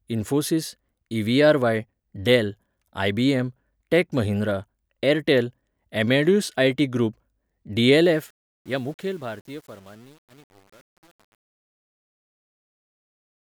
Infosys, EVRY., Dell, IBM., Tech Mahindra, Airtel, Amadeus IT. Group, DLF. ह्या मुखेल भारतीय फर्मांनी आनी भोवराष्ट्रीय म्हामंडळांनी शारांनी आनी तांच्या